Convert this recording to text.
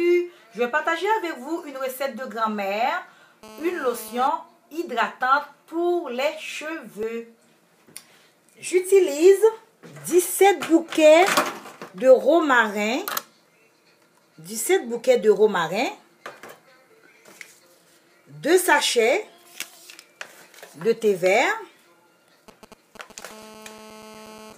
Je vais partager avec vous une recette de grand-mère, une lotion hydratante pour les cheveux. J'utilise 17 bouquets de romarin. 17 bouquets de romarin. 2 sachets de thé vert.